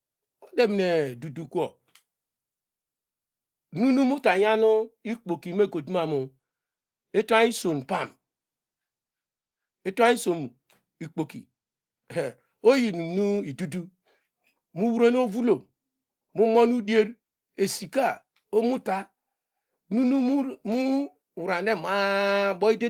udemine dudukwo nunu uta nyam ikpoki me kotuman itany iswon pam itany iswon ikpoki te oyin inim idudu mu hrene ovulom nu monu udier esika oho mu uta nunu nu mutromema a- a ubo